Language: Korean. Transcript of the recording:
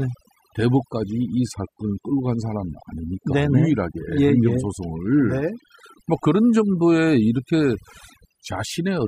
네. 대법까지 이 사건을 끌고 간 사람 아닙니까? 네네. 네. 유일하게 예, 행정소송을 예. 네. 뭐 그런 정도의 이렇게 자신의